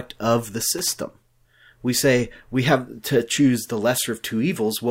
of the system. We say we have to choose the lesser of two evils.